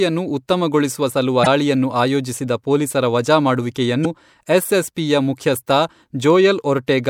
ಉತ್ತಮಗೊಳಿಸುವ ಸಲುವಾಗಿ ದಾಳಿಯನ್ನು ಆಯೋಜಿಸಿದ ಪೊಲೀಸರ ವಜಾ ಮಾಡುವಿಕೆಯನ್ನು ಎಸ್.ಎಸ್.ಪಿ ಯ ಮುಖ್ಯಸ್ಥ ಜೋಯಲ್ ಒರ್ಟೆಗಾ